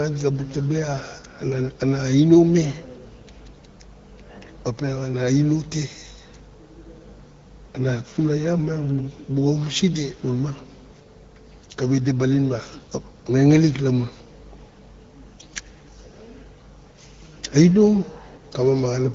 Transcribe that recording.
miang tibu tibe ana ino me opiang ana inute ana tun a ia miang moxa omaside kave de balin ma ngenelik lamun aino kawa ma xalap